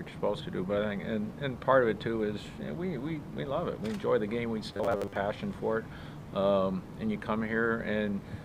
you're supposed to do. But I think, and, and part of it too is you know, we, we we love it. We enjoy the game. We still have a passion for it. Um, and you come here, and